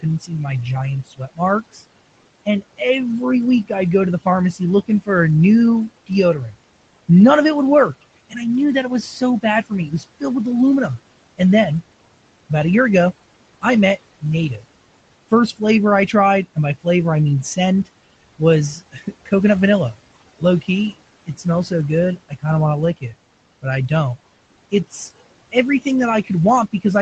couldn't see my giant sweat marks. And every week, I'd go to the pharmacy looking for a new deodorant. None of it would work. And I knew that it was so bad for me. It was filled with aluminum. And then, about a year ago, I met Native. First flavor I tried, and by flavor I mean scent, was coconut vanilla. Low key, it smells so good, I kind of want to lick it, but I don't. It's everything that I could want because I